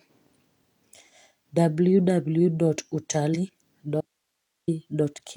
ww.utalii.ac.ke.